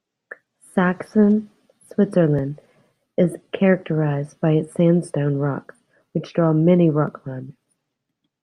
Saxon Switzerland is characterized by its sandstone rocks which draw many rock climbers.